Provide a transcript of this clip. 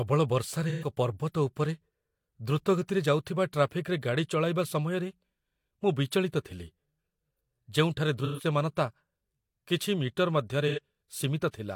ପ୍ରବଳ ବର୍ଷାରେ ପର୍ବତ ଉପରେ ଦ୍ରୁତ ଗତିରେ ଯାଉଥିବା ଟ୍ରାଫିକ୍‌ରେ ଗାଡ଼ି ଚଳାଇବା ସମୟରେ ମୁଁ ବିଚଳିତ ଥିଲି, ଯେଉଁଠାରେ ଦୃଶ୍ୟମାନତା କିଛି ମିଟର ମଧ୍ୟରେ ସୀମିତ ଥିଲା